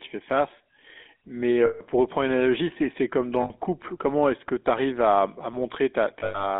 tu fais face. Mais pour reprendre une analogie, c'est comme dans couple. Comment est-ce que tu arrives à, montrer ta, ta,